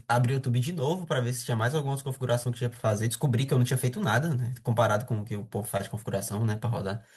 abri o YouTube de novo para ver se tinha mais algumas configurações que tinha para fazer. Descobri que eu não tinha feito nada, né? Comparado com o que o povo faz de configuração, né, para rodar.